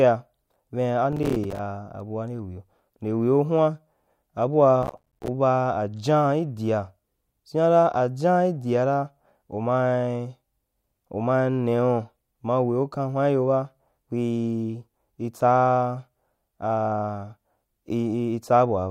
vin ande a abua nde weo nde weo huan abua uba ajan idīa, chianra ajam idia ra umai neu ma weu kan hwanuyo ba ku kuî tsuh ahh tsa bua ha